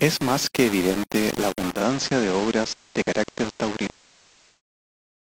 Es más que evidente la abundancia de obras de carácter taurino.